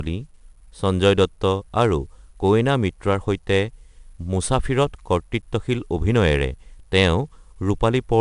সঞ্জয় দত্ত, আৰু ক’য়েনা মিত্ৰাৰ সৈতে মুছাফিৰত কৰ্তৃত্বশীল অভিনয়েৰে তেওঁ ৰূপালী